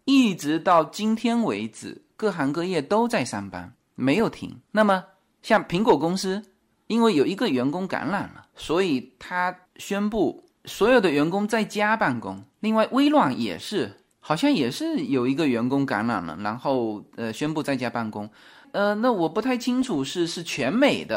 一直到今天为止，各行各业都在上班，没有停。那么像苹果公司，因为有一个员工感染了，所以他宣布所有的员工在家办公。另外，微软也是，好像也是有一个员工感染了，然后呃宣布在家办公。呃，那我不太清楚是是全美的，